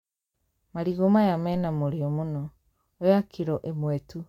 Marigũ maya mĩna mũrio mũno. Oya kiro ĩmwe tu.